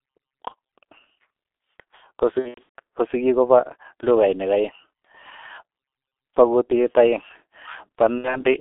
kosikiik ko sikiik ko pa lukainik aeng', pa kutit aeng', pa nandi